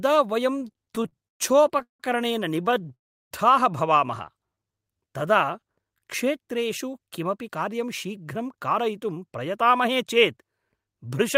वयं तुच्छोपकरणेन निबद्धाः भवामः, तदा क्षेत्रेषु किमपि कार्यं शीघ्रं कारयितुं प्रयतामहे चेद् भृशं